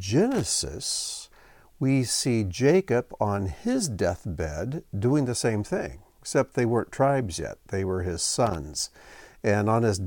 Genesis, we see Jacob on his deathbed doing the same thing, except they weren't tribes yet, they were his sons. And on his